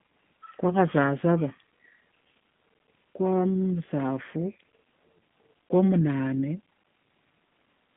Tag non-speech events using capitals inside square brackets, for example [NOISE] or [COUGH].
kwakhasasava [NOISE] kwa musaphu, kwa munane,